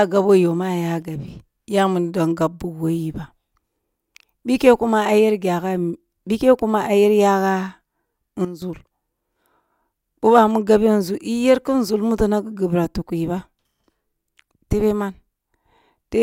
gabyo yo ma aya gabyi inya wuni din gabbugha who yi ba bikem kuma a yar gyaga bikem kuma ayar yagha nzur, boh bamu gaabe a nzur njer kun nzur mudo na ki gibira tukku yi ba tebeh man? Tebeh